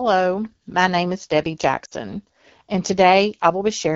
Hello, my name is Debbie Jackson, and today I will be sharing